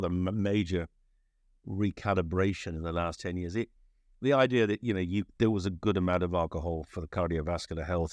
other major recalibration in the last 10 years. It, the idea that, you know, you, there was a good amount of alcohol for the cardiovascular health